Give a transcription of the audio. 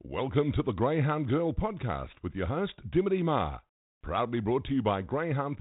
Welcome to the Greyhound Girl podcast with your host, Dimity Ma. Proudly brought to you by Greyhound